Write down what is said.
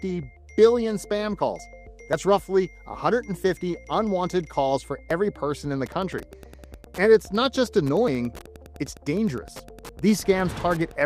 50 billion spam calls. That's roughly 150 unwanted calls for every person in the country. And it's not just annoying, it's dangerous. These scams target